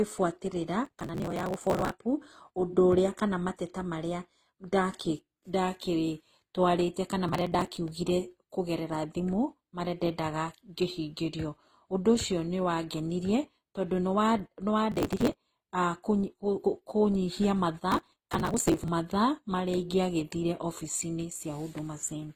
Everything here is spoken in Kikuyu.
gũgĩbuatĩrĩra kana nĩo ya gũ follow-up ũndũ ũrĩa kana mateta marĩa ndagĩtwarĩte kana ndakiugire kũgerera thimũ, marĩa ndendaga ngĩhingĩrio. Ũndũ ũcio nĩwangenirie, tondũ nĩwandeithirie kũnyihia mathaa kana gũcĩbu mathaa marĩa ingĩagĩthire obici-inĩ cia huduma Center.